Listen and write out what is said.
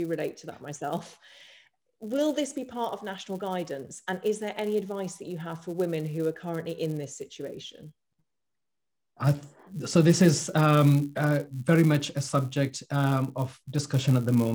relate to that myself. Will this be part of national guidance? And is there any advice that you have for women who are currently in this situation? I, so this is um, uh, very much a subject um, of discussion at the